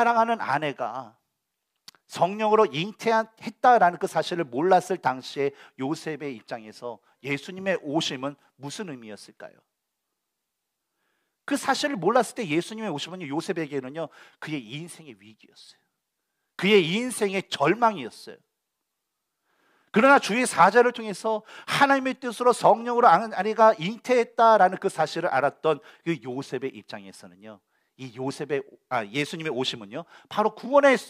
사랑하는 아내가 성령으로 잉태했다라는 그 사실을 몰랐을 당시에 요셉의 입장에서 예수님의 오심은 무슨 의미였을까요? 그 사실을 몰랐을 때 예수님의 오심은 요셉에게는요 그의 인생의 위기였어요. 그의 인생의 절망이었어요. 그러나 주의 사자를 통해서 하나님의 뜻으로 성령으로 아내가 잉태했다라는 그 사실을 알았던 그 요셉의 입장에서는요 이 요셉의 아 예수님의 오심은요. 바로 구원의